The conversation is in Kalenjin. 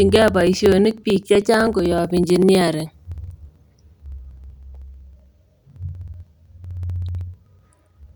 kee poishonik piik chechang koyop engineering